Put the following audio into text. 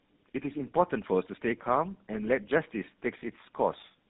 it is important for us to stay calm and let justice takes its course